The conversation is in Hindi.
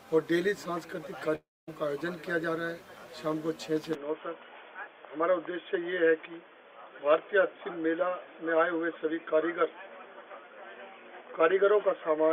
और डेली सांस्कृतिक का आयोजन किया जा रहा है शाम को छः से नौ तक हमारा उद्देश्य ये है कि भारतीय हस्तशिल्प मेला में आए हुए सभी कारीगर कारीगरों का सामान